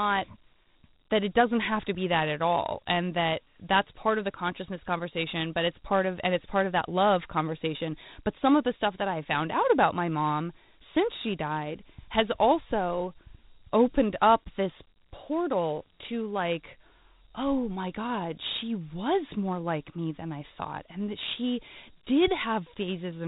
not that it doesn't have to be that at all and that that's part of the consciousness conversation but it's part of and it's part of that love conversation but some of the stuff that i found out about my mom since she died has also opened up this portal to like oh my God, she was more like me than I thought, and that she did have phases in